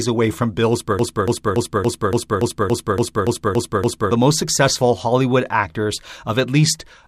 away from Bill's birthday, the most successful Hollywood actors of at least